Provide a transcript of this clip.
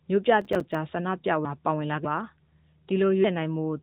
မျိုးပြပျောက်ကြားဆန္ဒပြပွမှာပါဝင်လာပါဒီလိုရွယ်နိုင်မှု